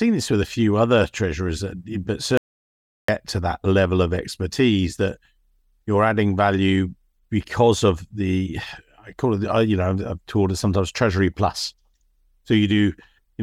seen this with a few other treasurers, but certainly get to that level of expertise, that you're adding value because of the, I call it, you know, I've called it sometimes Treasury Plus. So you do, you